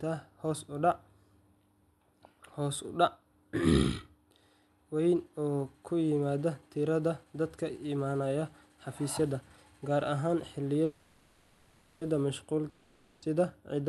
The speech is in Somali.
hoos u dhac weyn oo ku yimaada tirada dadka imaanaya xafiisyada, gaar ahaan xilliyada mashquulka sida